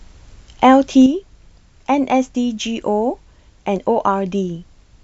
L T N S D G O and O R D